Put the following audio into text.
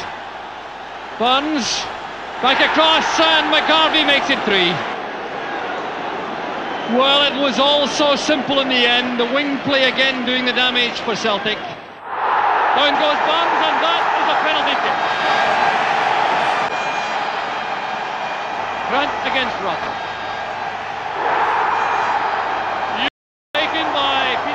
Burns. Back across and McGarvey makes it three. Well, it was all so simple in the end. The wing play again doing the damage for Celtic. Down goes Burns, and that is a penalty kick. Grant against Rutter. taken by